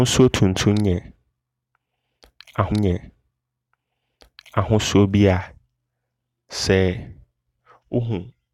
Ahosuo tuntum yɛ ahosuo bia sɛ wohu